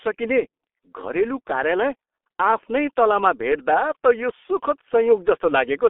सकिने घरेलु कार्यालय आफ्नै तलामा भेट्दा त यो सुखद् संयोग जस्तो लागेको